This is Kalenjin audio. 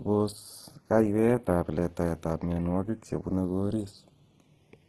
kebos kayweetab letaet ab mionwogik chebune koriis.